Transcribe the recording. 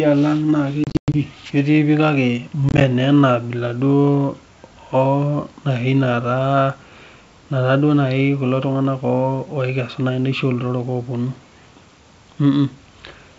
tidialo ang naa ketii pi kake me naa enabila duo naaji netaa kulo tunganak oikesu enaisho olotorok.